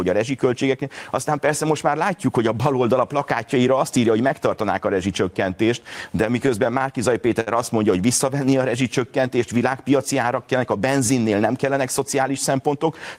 a rezsiköltségeknél. Aztán persze most már látjuk, hogy a baloldal a plakátjaira azt írja, hogy megtartanák a rezsicsökkentést, de miközben Zaj Péter azt mondja, hogy visszavenni a rezsicsökkentést, világpiaci árak kellenek a benzinnél nem kellenek szociális szempontok,